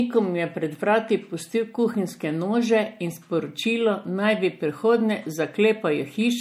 je pred vrati pustil kuhinjske nože in sporočilo, naj v prihodnje zaklepajo hišo,